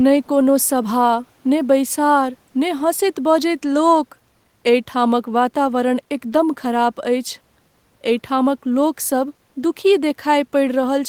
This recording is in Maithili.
नहि कोनो सभा, नहि बैसार, नहि हँसैत बजैत लोक, एहिठामक वातावरण एकदम खराब अछि। एहिठामक लोकसब दुखी देखाय पड़ि रहल